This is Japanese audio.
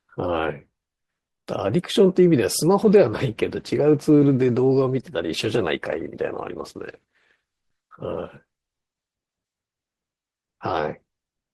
はい。アディクションっていう意味では、スマホではないけど、違うツールで動画を見てたら一緒じゃないかいみたいなのありますね。はい。はい。